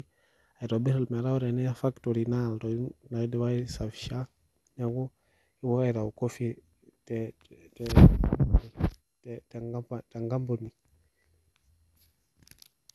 meetaa ore tiniya factory naidipaki aisafisha.